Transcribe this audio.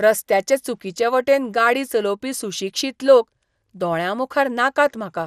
रस्त्याचे चुकीचे वटेन गाडी चलोवपी सुशिक्षीत लोक दोळ्यांमुखार नाकात म्हाका.